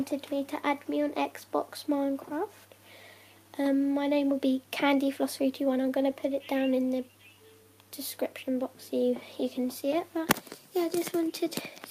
wanted me to add me on Xbox Minecraft. Um, my name will be CandyFloss321. I'm going to put it down in the description box so you, you can see it. But yeah, I just wanted to